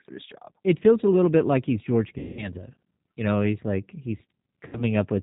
at his job. It feels a little bit like he's George Costanza. You know, he's like, he's coming up with